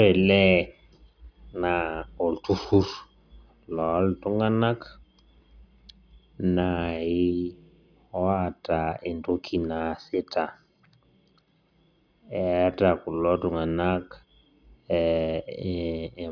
eleee naa olturur loontung'anak oota entoki naasita eeta kulo tung'anak